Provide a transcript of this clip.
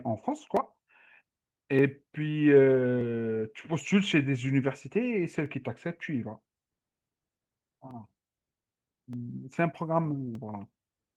en France, quoi. Et puis, euh, tu postules chez des universités et celles qui t'acceptent, tu y vas. Voilà. C'est un programme, euh, voilà.